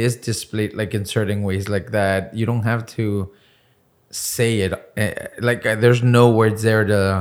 is displayed like in certain ways like that you don't have to say it eh, like uh, there's no words there to